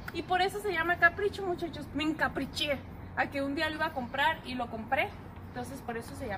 Y por eso se llama capricho, muchachos, me encapriché a que un día lo iba a comprar y lo compré. Entonces por eso se